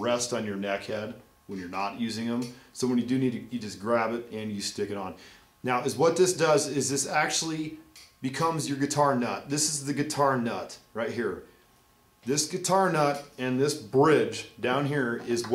rest on your neck head when you're not using them. So when you do need to, you just grab it and you stick it on. Now, is what this does is this actually becomes your guitar nut. This is the guitar nut right here. This guitar nut and this bridge down here is